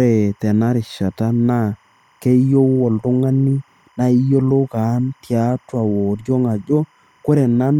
tenarishata naa keyieu oltung'ani naa iyiolou kaan tiatua oriong ajo kore nanu